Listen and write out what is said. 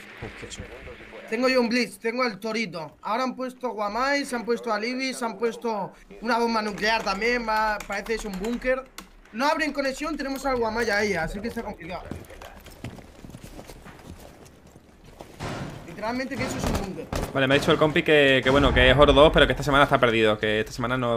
Tengo yo un blitz, tengo al torito. Ahora han puesto Guamai, se han puesto alivis se han puesto una bomba nuclear también. parece parece es un búnker. No abren conexión, tenemos al Guamay ahí, así que está complicado. Realmente eso es un mundo. Vale, me ha dicho el compi que, que, bueno, que es oro 2, pero que esta semana está perdido. Que esta semana no